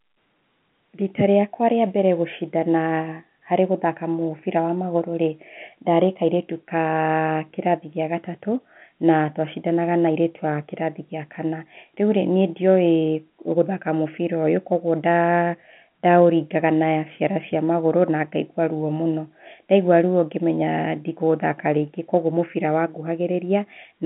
Rita rĩakwa rĩa mbere gũcindana harĩ gũthaka mũbira wa magũrũ rĩ, ndarĩ kairĩtu ka kĩrathi gĩa gatatũ na tũacindanaga na airĩtu a kĩrathi gĩa kana. Rĩu niĩ ndioĩ gũthaka mũbira ũyũ, koguo ndaũringaga na ciara cia magũrũ na ngaigua ruo mũno, ndaigua ruo ngĩmenya ndikũũthaka rĩngĩ. Koguo mũbira wanguhagĩrĩria,